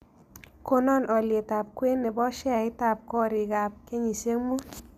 Konon alyetap kween ne po sheaitap koorikap kenyisyek muut